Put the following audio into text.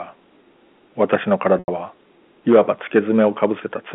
が私の体はいわば付け爪をかぶせた爪